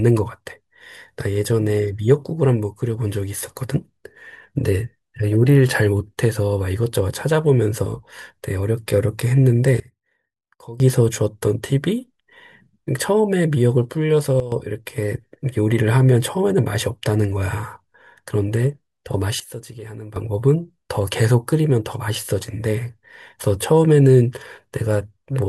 것 같아. 나 예전에 미역국을 한번 끓여본 적이 있었거든? 근데 내가 요리를 잘 못해서 막 이것저것 찾아보면서 되게 어렵게 어렵게 했는데 거기서 주었던 팁이 처음에 미역을 불려서 이렇게 요리를 하면 처음에는 맛이 없다는 거야. 그런데 더 맛있어지게 하는 방법은 더 계속 끓이면 더 맛있어진대. 그래서 처음에는 내가 뭐